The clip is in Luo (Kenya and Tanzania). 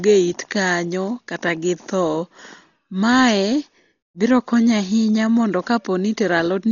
e it kanyo kata githo. Mae birokonyo ahinya mondo kapo ni itero alodni